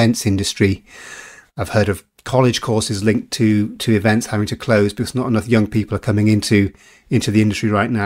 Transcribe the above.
events industry. I've heard of college courses linked to to events having to close because not enough young people are coming into into the industry right now.